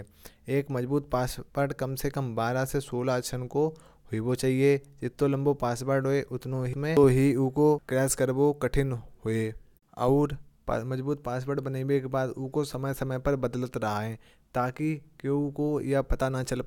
एक मजबूत पासवर्ड कम से कम बारह से सोलह को वीबो चाहिए। जितना लंबो पासवर्ड हुए उतने ही में को ही को कैश कर वो कठिन हुए। और मजबूत पासवर्ड बने हुए के बाद उनको समय समय पर बदल रहा है। ताकि क्यों को यह पता ना चल